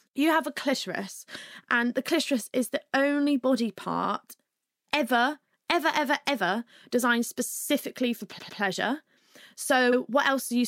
You have a clitoris, and the clitoris is the only body part ever, ever, ever, ever designed specifically for pleasure. So, what else are you